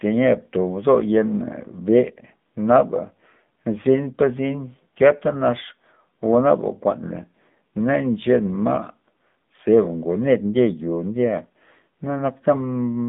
teyia tob bdob yena be naba zyn pa zyn tyata nax o naba kuanla na xen ma' ze ba ngo ned ndya yo ndya na nakta